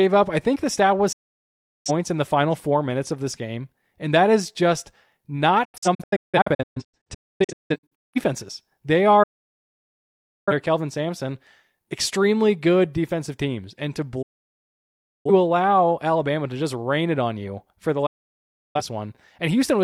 gave up, I think the stat was points in the final four minutes of this game. And that is just not something that happens to Houston defenses. They are, under Kelvin Sampson, extremely good defensive teams. And to blow, to allow Alabama to just rain it on you for the last this one. And Houston was